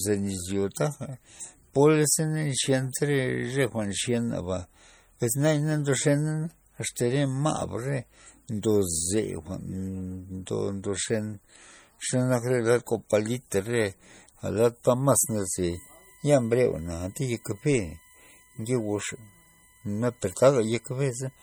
ndozen izyo taja polaza na xyenta re ba nxyen aba pues naya na ndoxena asta re ma'ba re ndoze jwa'n ndo- ndoxen xenak lad kopalit re lad tamas naze ya mbre re jwa'na anta kafe nke goxa mbay taja yek kafe